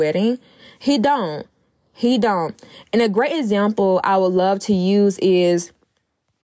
wedding. He don't. He don't. And a great example I would love to use is